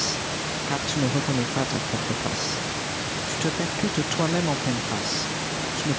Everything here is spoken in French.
car tu ne reconnais pas ta propre face. Tu te percutes toi-même en pleine face. Tu ne